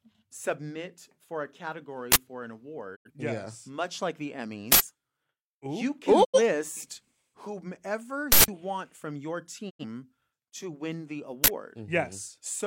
submit for a category for an award, Yes. much like the Emmys, Ooh. you can Ooh. list whomever you want from your team to win the award. Mm-hmm. yes. So,